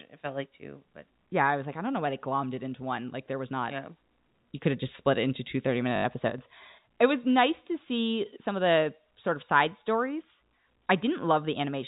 It felt like two, but. Yeah. I was like, I don't know why they glommed it into one. Like, there was not. Yeah. You could have just split it into two 30 minute episodes it was nice to see some of the sort of side stories. I didn't love the animation